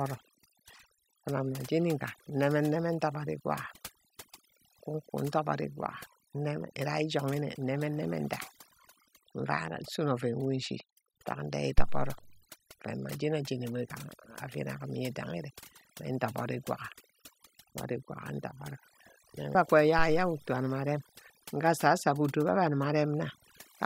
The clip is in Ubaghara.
mfuna mmajene ígam nnem'me nne'mem ídoboro igwaha. nkuku ndobori ígwaha îrîa ijemona. nneme-neme ndobora îgwaha muana insuno oven wey nshi nta nde idorboro oven mma jeni-ajeni who dia îdoboro ire mme doboro igwaha. Ndoboro îgwa idoboro abe ake ayerk-yerk utu arem. nge asasebe udorbe akibe arem nna ntack